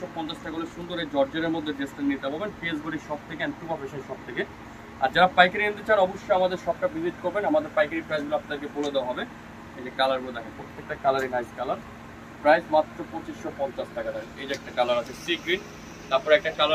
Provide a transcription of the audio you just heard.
পঞ্চাশ টাকা হলে সুন্দর এই জর্জের মধ্যে ড্রেসটা নিতে পারবেন পিএসবুরি শপ থেকে অ্যান্ড টু অফিসের শপ থেকে আর যারা পাইকারি নিতে চান অবশ্যই আমাদের শপটা ভিজিট করবেন আমাদের পাইকারি প্রাইসগুলো আপনাকে বলে দেওয়া হবে এই যে কালারগুলো দেখেন প্রত্যেকটা কালারই নাইস কালার প্রাইস মাত্র পঁচিশশো পঞ্চাশ টাকা এই যে একটা কালার আছে সি গ্রিন তারপরে একটা কালার